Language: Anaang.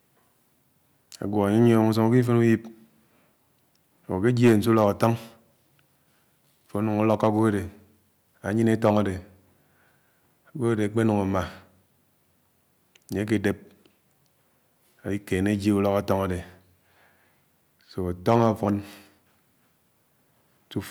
Ágwó ánye ányióng ùsúng agwo ifén úwíb awo àkéjie nsúlọk àtóng? Afó anúng àlòkó agwo adẽ anyin àtõng adẽ ágwo adẽ, àkpénúng ámã ánye adédép alikéné ajié ùlók àtóng adé àtóng afón, kú-úfọk